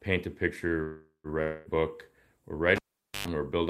paint a picture, write book, or write or build